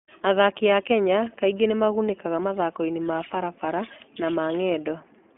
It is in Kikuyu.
Athaki a Kenya kaingĩ nĩ magunĩkaga mathaako-inĩ ma barabara na ma ng'endo.